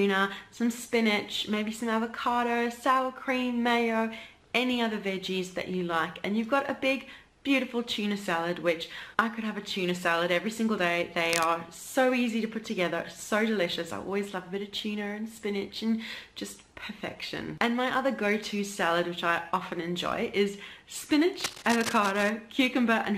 tuna, some spinach, maybe some avocado, sour cream, mayo, any other veggies that you like. And you've got a big beautiful tuna salad which I could have a tuna salad every single day. They are so easy to put together, so delicious. I always love a bit of tuna and spinach and just perfection. And my other go-to salad which I often enjoy is spinach, avocado, cucumber and